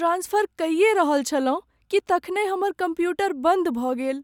Transfer कइये रहल छलहुँ कि तखनहि हमर कम्प्यूटर बन्द भऽ गेल।